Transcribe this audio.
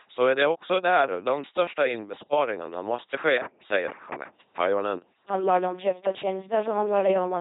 så är det också där de största inbesparingarna måste ske, säger Jeanette Pajonen. Handlar det om köpta tjänster så handlar det ju om att